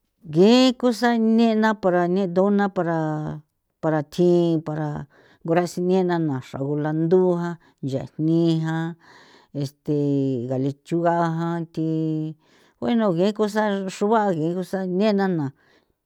nge cosa jne'na para ni dona para ni para tji para ngura sine na nua xra gulandu jan ya jni jan este ga lechuga jan thi bueno nge cosa xruba nge cosa jne'na na